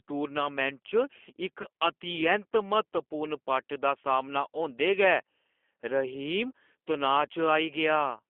Tournament च इक अतिऐंत्त म्हत्तवपूर्ण पट दा सामना होंदे गै रहीम तनाऽ च आई गेआ ।